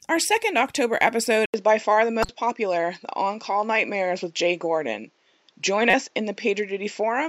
Our second October episode is by far the most popular the On Call Nightmares with Jay Gordon. Join us in the PagerDuty forums